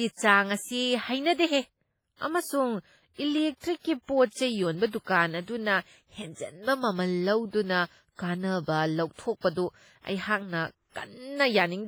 ꯆꯥꯡ ꯑꯁꯤ ꯍꯩꯅꯗꯦꯍꯦ, ꯑꯃꯁꯨꯡ ꯏꯂꯤꯛꯇ꯭ꯔꯤꯛꯀꯤ ꯄꯣꯠ ꯆꯩ ꯌꯣꯟꯕ ꯗꯨꯀꯥꯟ ꯑꯗꯨꯅ ꯍꯦꯟꯖꯟꯕ ꯃꯃꯜ ꯂꯧꯗꯨꯅ ꯀꯥꯟꯅꯕ ꯂꯧꯊꯣꯛꯄꯗꯨ ꯑꯩꯍꯥꯛꯅ ꯀꯟꯅ ꯌꯥꯅꯤꯡꯗꯕ